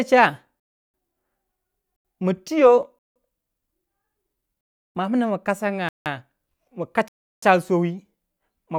cha ma tuyo ma amna ma kasanga ma kacha souwi ma